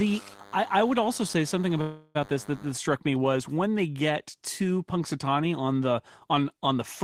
The I, I, would also say something about this that, that struck me was when they get to Punxsutawney on the on on the